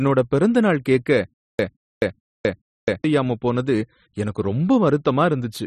என்னோட பிறந்த நாள் கேக்க செய்யாம போனது எனக்கு ரொம்ப வருத்தமா இருந்துச்சு.